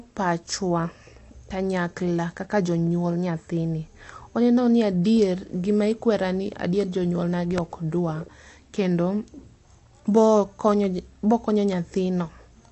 pachwa kanyakla kaka jonyuol nyathini, oneno ni adier, gima ikwerani adier jonyuolnagi okdwa, kendo bokonyo bokonyo nyathino